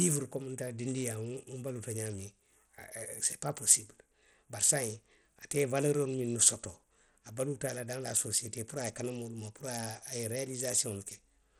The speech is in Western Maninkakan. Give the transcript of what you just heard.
wiiwuri komi nte la dindinyaa mu nbaluuta ňaamiŋ, se paa posibulu. bari saayiŋ, ate ye walooroolu minnu soto, a baluuta a la daŋ la sosiyeete puru a ye kana moolu ma. puru a ye, a a ye reeyaalisasiyoŋolu ke,